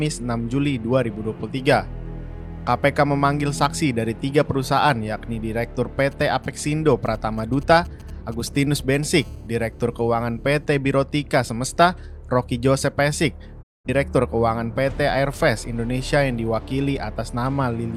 6 Juli 2023. KPK memanggil saksi dari tiga perusahaan yakni Direktur PT Apexindo Pratama Duta, Agustinus Bensik, Direktur Keuangan PT Birotika Semesta, Rocky Joseph Pesik, Direktur Keuangan PT Airfest Indonesia yang diwakili atas nama